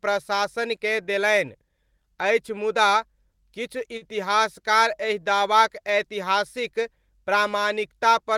प्रशासनकेँ देलनि अछि मुदा किछु इतिहासकार एहि दावाक ऐतिहासिक प्रामाणिकतापर